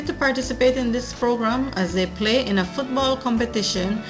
to participate in this program as they play in a football competition